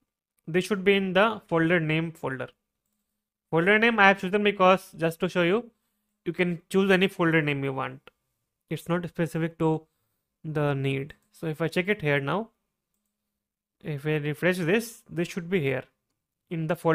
this should be in the folder name folder folder name i have chosen because just to show you you can choose any folder name you want it's not specific to the need so if i check it here now if I refresh this, this should be here in the folder